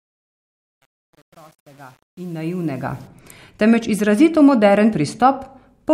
folklornega, preprostega in naivnega, temveč izrazito moderen pristop,